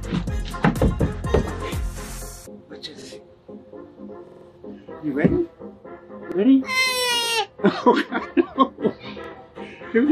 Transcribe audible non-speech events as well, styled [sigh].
You ready? Ready? [laughs] oh, God, no. Here we